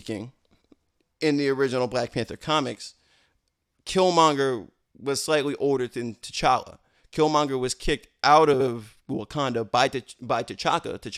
speaking, in the original Black Panther comics, Killmonger was slightly older than T'Challa. Killmonger was kicked out of Wakanda by T- by T'Chaka,